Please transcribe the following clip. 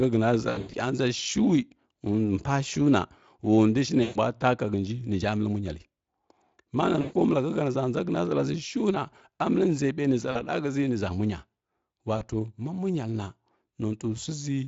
hənu ʒəli nihə nʒa shuui mpashuna wandushi nembua takahənji ninja məlimunyahə manani ko malahə niʒa nʒa həna zaalaʒi shuma a məli nʒe ɓaini zhəla ɗa ghəʒi niʒa munya wato mamunyaləna notui suiʒi